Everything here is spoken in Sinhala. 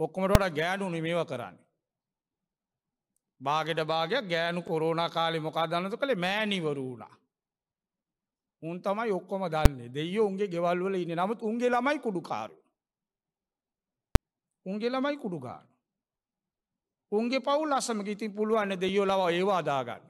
ඔක්කොමටට ගෑනු නිමේව කරන්න. බාගෙට බාගයක් ගෑනු කොරෝණ කාලෙ මොකා දන්නතු කළේ මෑනිවරුණා. උන් තමයි ඔක්කොම දන්නේ දෙයෝ උන්ගේ ගෙවල්වල ඉන්න නමුත් උන්ගේ ළමයි කුඩුකාරු. උන්ගේ ළමයි කුඩු ගාන. උන්ගේ පවුල් අසමක ඉතින් පුළුවන්න දෙයෝ ලව ඒවාදාගන්න.